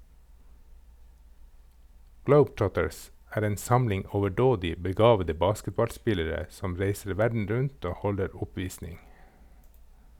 Globetrotters er en samling overdådig begavede basketballspillere som reiser verden rundt og holder oppvisning.